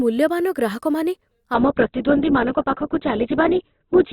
ମୂଲ୍ୟବାନ ଗ୍ରାହକମାନେ ଆମ ପ୍ରତିଦ୍ୱନ୍ଦ୍ୱୀମାନଙ୍କ ପାଖକୁ ଚାଲିଯିବା ନେଇ ମୁଁ